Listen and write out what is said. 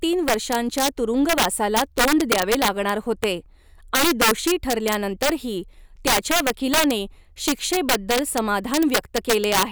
वर्षांच्या तुरुंगवासाला तोंड द्यावे लागणार होते, आणि दोषी ठरल्यानंतरही त्याच्या वकिलाने शिक्षेबद्दल समाधान व्यक्त केले आहे.